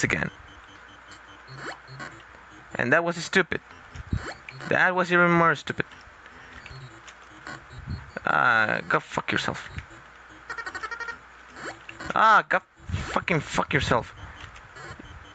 again. And that was stupid. That was even more stupid. Ah, uh, go fuck yourself. Ah, go fucking fuck yourself.